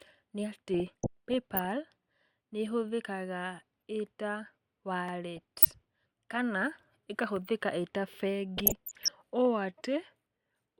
nĩ atĩ, paypal nĩhũthĩkaga ĩta wallet kana ĩkahũthĩka ĩta bengi, ũũ atĩ,